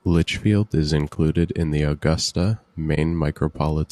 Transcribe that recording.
Litchfield is included in the Augusta, Maine micropolitan